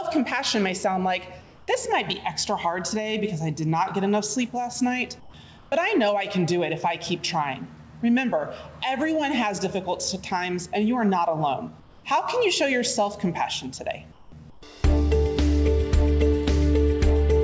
compassion may sound like, this might be extra hard today because I did not get enough sleep last night, but I know I can do it if I keep trying. Remember, everyone has difficult times and you are not alone. How can you show your self compassion today?